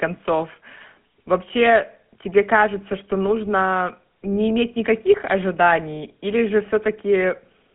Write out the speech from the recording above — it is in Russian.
концов. Вообще, тебе кажется, что нужно не иметь никаких ожиданий, или же все-таки